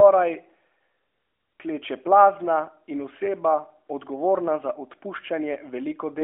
skoraj klečeplazna in oseba, odgovorna za odpuščanje veliko